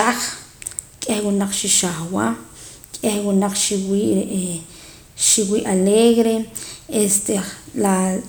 xaj k'eh winaq xixajwa k'ih winaq xi wii' alegre este la